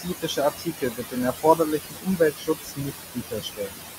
Artikel wird den erforderlichen Umweltschutz nicht sicherstellen.